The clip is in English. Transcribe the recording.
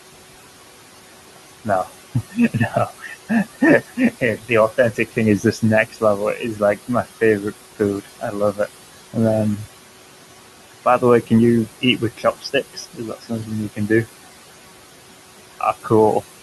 no. No, the authentic thing is just next level. It is like my favorite food. I love it. And then, by the way, can you eat with chopsticks? Is that something you can do? Ah, cool.